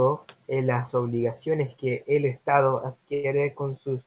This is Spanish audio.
en las obligaciones que el Estado adquiere con sus